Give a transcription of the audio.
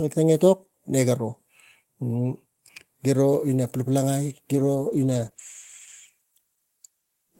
kak tang etok ne garo giro ina palpalangai ina